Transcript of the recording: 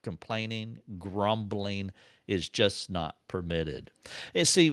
complaining, grumbling is just not permitted. And see,